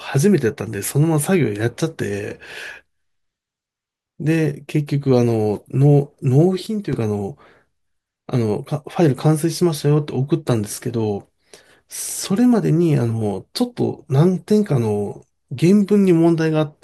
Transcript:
初めてやったんで、そのまま作業やっちゃって、で、結局あの、納、納品というかあの、あの、か、ファイル完成しましたよって送ったんですけど、それまでにあの、ちょっと何点かの原文に問題があった